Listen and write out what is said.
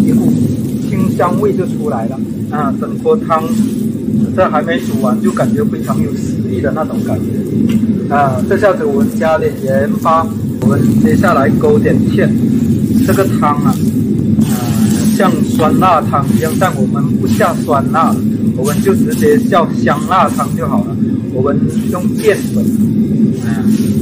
一股清香味就出来了。啊，整锅汤，这还没煮完就感觉非常有食欲的那种感觉。啊，这下子我们加点盐巴，我们接下来勾点芡。这个汤啊，呃，像酸辣汤一样，但我们不下酸辣，我们就直接叫香辣汤就好了。我们用淀粉，啊。